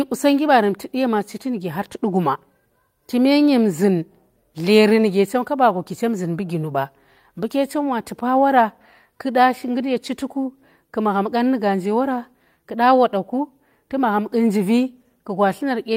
qusangi ɓarem tu ɗi yama chiti ndike har tu ɗi guma kume ngem zin dleri ndike cham ka gwaki cham zi mbu ginu ɓa mbuke chem wa tupa wara kuɗa gud ye chiti ku ku magham ƙan ndi ganje wara ku ɗa waɗa ku tu magham ƙun njivi ku gwa ƙye